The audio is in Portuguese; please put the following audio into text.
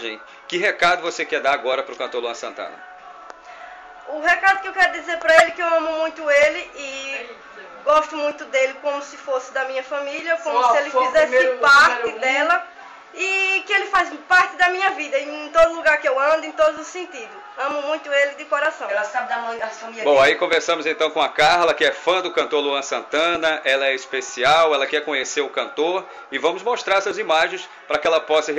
que recado você quer dar agora para o cantor Luan Santana? O recado que eu quero dizer para ele é que eu amo muito ele e gosto muito dele como se fosse da minha família, como Só, se ele fizesse primeiro, parte dela e que ele faz parte da minha vida, em todo lugar que eu ando, em todos os sentidos. Amo muito ele de coração. Ela sabe da mãe da família Bom, dele. aí conversamos então com a Carla, que é fã do cantor Luan Santana, ela é especial, ela quer conhecer o cantor e vamos mostrar essas imagens para que ela possa